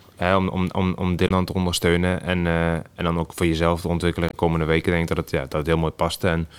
om, om, om, om Dylan dan te ondersteunen en, eh, en dan ook voor jezelf te ontwikkelen de komende weken. Ik denk dat het, ja, dat het heel mooi past en